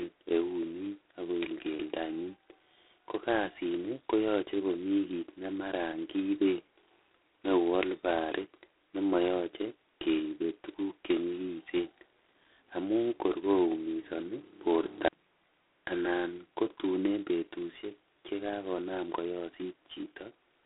euinyin ak koik keldanyin, kokasini koyoche komi kiit nekeiben neu olbarit nemoyoche keibe tuguk chenyigisen amun kot koumisoni borto, anan en betusiek chetun kainam koyosit chito